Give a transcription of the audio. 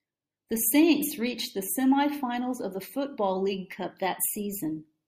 The Saints reached the semi-finals of the Football League Cup that season.